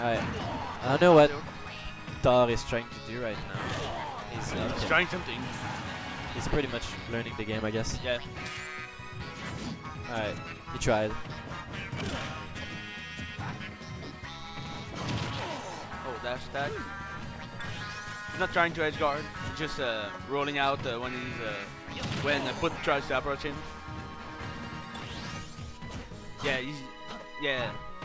Alright. I don't know what Thor is trying to do right now. He's, uh, he's trying something. He's pretty much learning the game, I guess. Yeah. Alright, he tried. Oh, dash attack. He's not trying to edge guard, he's just uh, rolling out uh, when he's uh, when a Pout tries to approach him. Yeah, he's yeah.